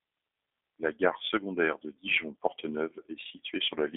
La gare secondaire de Dijon-Porte-Neuve est située sur la